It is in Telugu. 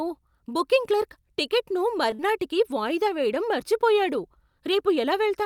బుకింగ్ క్లర్క్ టికెట్టును మర్నాటికి వాయిదా వేయడం మర్చిపోయాడు. రేపు ఎలా వెళతాను?